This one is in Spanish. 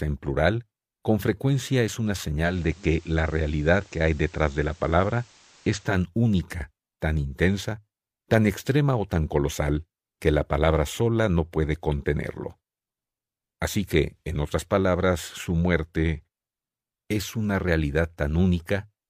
en plural, con frecuencia es una señal de que la realidad que hay detrás de la palabra es tan única, tan intensa, tan extrema o tan colosal, que la palabra sola no puede contenerlo. Así que, en otras palabras, su muerte es una realidad tan única,